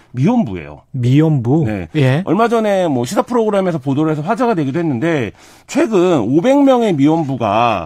미혼부예요. 미혼부. 네. 예. 얼마 전에 뭐 시사 프로그램에서 보도를 해서 화제가 되기도 했는데 최근 500명의 미혼부가